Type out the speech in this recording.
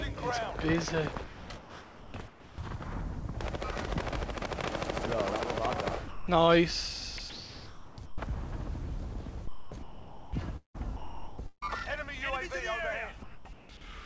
It's busy. Nice. Enemy UAV overhead.